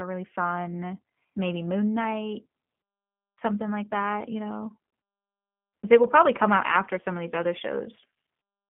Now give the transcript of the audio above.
are really fun maybe Moon Knight, something like that, you know. It will probably come out after some of these other shows.